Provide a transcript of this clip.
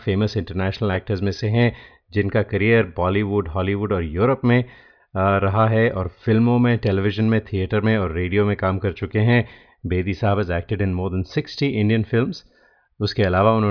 famous international actors में से हैं जिनका करियर बॉलीवुड हॉलीवुड और यूरोप में रहा है और फिल्मों में टेलीविज़न में थिएटर में और रेडियो में काम कर चुके हैं बेदी साहब is acted in more than sixty Indian film उसके अलावा